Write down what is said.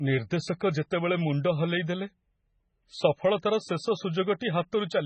ନିର୍ଦ୍ଦେଶକ ଯେତେବେଳେ ମୁଣ୍ଡ ହଲେଇଦେଲେ, ସଫଳତାର ଶେଷ ସୁଯୋଗଟି ହାତରୁ